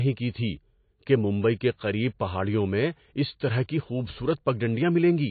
نہیں کی تھی کہ ممبئی کے قریب پہاڑیوں میں اس طرح کی خوبصورت پگڈنڈیاں ملیں گی۔